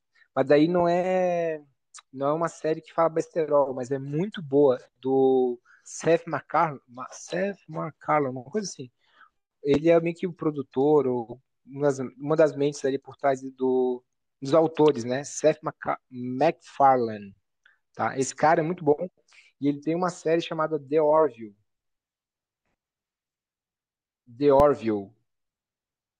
mas daí não é não é uma série que fala besterol, mas é muito boa do Seth MacFarlane, Ma- Seth MacFarlane, uma coisa assim. Ele é meio que o produtor ou uma das, uma das mentes ali por trás do, dos autores, né? Seth Maca- MacFarlane. tá? Esse cara é muito bom e ele tem uma série chamada The Orville, The Orville,